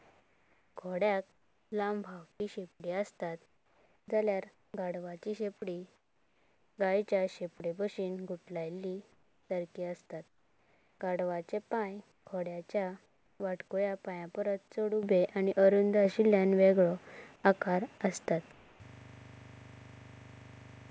घोड्यंका लाम्ब भावांपी शेंपडी असता, जाल्यारा गाढवाची शेंपडी गयाचें शेंपडेभाषेण घुटल्यला सारकी असतात। गाढवांचे पांया घोड्याचा वाटाकुळ्या पांयापरस चढा उबे आनी अरुंद अशिल्ल्याना वेगला आकार असता।